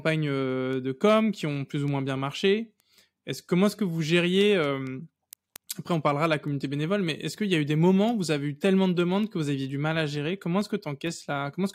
campagnes de com qui ont plus ou moins bien marché est-ce, Comment est-ce que vous gériez après, on parlera de la communauté bénévole, mais est-ce qu'il y a eu des moments où vous avez eu tellement de demandes que vous aviez du mal à gérer Comment est-ce que tu encaisses Comment est-ce